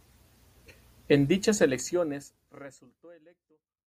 En dichas Elecciones resultó electo